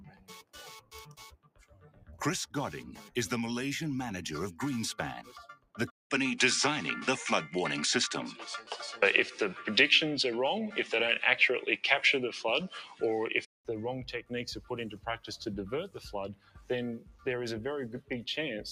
Chris Godding is the Malaysian manager of Greenspan the company designing the flood warning system. If the predictions are wrong, if they don't accurately capture the flood, or if the wrong techniques are put into practice to divert the flood, then there is a very big chance